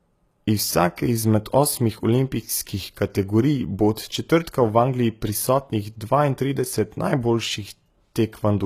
Iz vsake izmed osmih olimpijskih kategorij bo od četrtka v Angliji prisotnih dvaintrideset najboljših